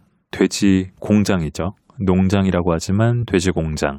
돼지 공장이죠. 농장이라고 하지만 돼지 공장,